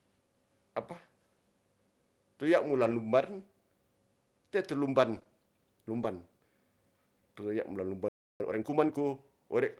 apa tu ya' ngulan lumbarn tetu lumban, lumban tu ya' ngulan lumbarn ore kumanku, ore